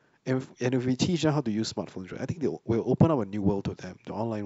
and if and if we teach them how to use smart phones right I think they will will open up a new world to them the online